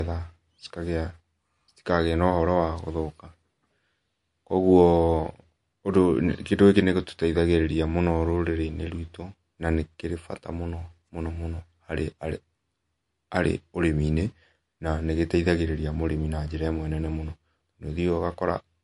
citikagĩe na ũhoro wa gũthũka, kwogwo kĩndũ gĩkĩ nĩ gĩtũteithagĩrĩra mũno bũrũrĩ inĩ rwĩto na nĩ kĩrĩ bata mũno mũno harĩ ũrĩmĩ na nĩgĩteithaigĩrĩra mũrĩmi na jĩra ĩmwe nene mũno, nĩũthiaga ũgakora